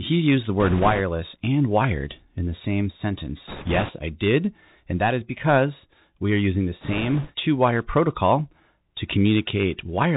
he used the word wireless and wired in the same sentence. Yes, I did. And that is because we are using the same two wire protocol to communicate